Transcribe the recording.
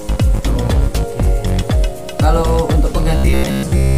kalau untuk penggantiannya sendiri